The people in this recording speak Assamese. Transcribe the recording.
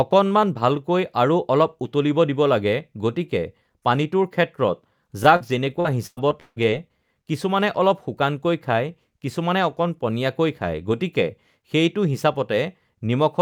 অকণমান ভালকৈ আৰু অলপ উতলিব দিব লাগে গতিকে পানীটোৰ ক্ষেত্ৰত যাক যেনেকুৱা হিচাবত লাগে কিছুমানে অলপ শুকানকৈ খায় কিছুমানে অকণ পনীয়াকৈ খায় গতিকে সেইটো হিচাপতে নিমখৰো